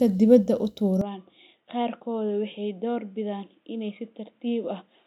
dibada u tuuraan. Qaarkood waxay door bidaan inay si tartiib ah